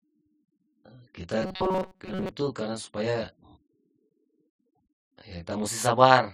kita kutorok kenunitu karna supaya tamusi sabar